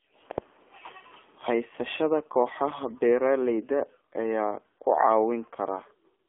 Haysashada kooxaha beeralayda ayaa ku caawin kara.